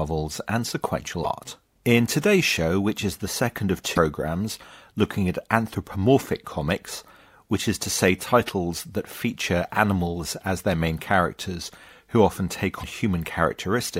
novels, and sequential art. In today's show, which is the second of two programs, looking at anthropomorphic comics, which is to say, titles that feature animals as their main characters, who often take human characteristics.